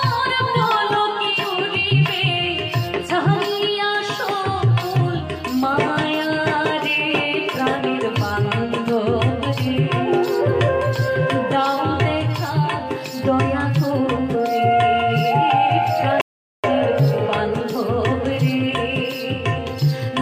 estoy aquí.